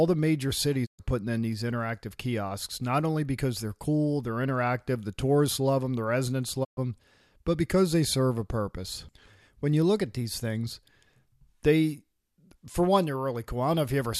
the major cities putting in these interactive kiosks, not only because they're cool, they're interactive, the tourists love them, the residents love them, but because they serve a purpose. When you look at these things, they for one, they're really cool. I don't know if you ever